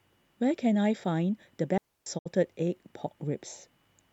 where can I find the best Salted Egg Pork Ribs